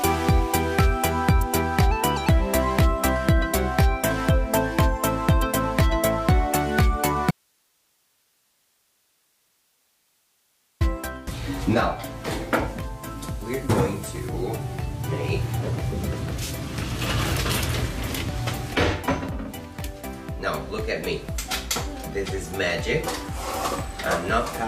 Now, we're going to make Now, look at me. This is magic. I'm not